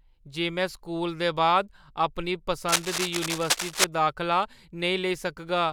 जे में स्कूलै दे बाद अपनी पसंदा दी यूनीवर्सिटी च दाखला नेईं लेई सकगा।